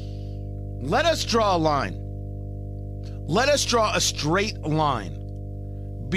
Let us draw a line. Let us draw a straight line